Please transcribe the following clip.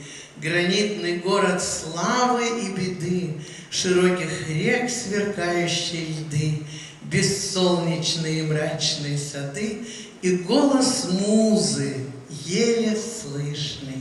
гранитный город славы и беды, широких рек сверкающие льды, бессолнечные мрачные сады и голос музы еле слышный.